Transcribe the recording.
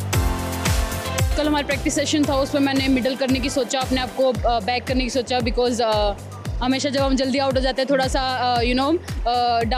कल हमारा practice session था उसमें मैंने मिडल करने की सोचा अपने आप को बैक uh, करने की सोचा बिकॉज हमेशा जब हम जल्दी आउट हो जाते हैं थोड़ा सा यू नो